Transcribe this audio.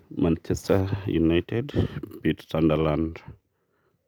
Manchester United eidongo Sunderland